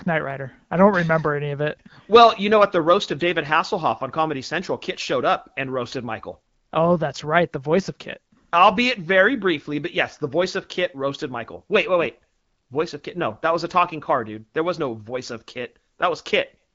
Knight Rider. I don't remember any of it. well, you know, at the roast of David Hasselhoff on Comedy Central, KITT showed up and roasted Michael. Oh, that's right, the voice of KITT. Albeit very briefly, but yes, the voice of KITT roasted Michael. Wait, wait, wait. Voice of KITT. No, that was a talking car, dude. There was no voice of KITT. That was KITT.